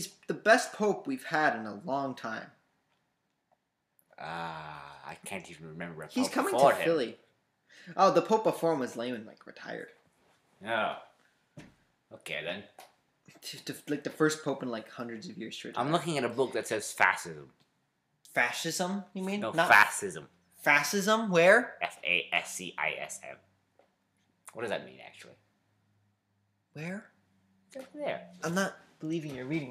the best Pope we've had in a long time. Ah, uh, I can't even remember. he's coming to him. Philly. Oh, the Pope before him was lame and like retired. Oh. Okay then like the first pope in like hundreds of years. I'm looking at a book that says fascism. Fascism? You mean? No, Not fascism. Fascism? Where? F A S C I S M. What does that mean, actually? Where? there. I'm not believing you're reading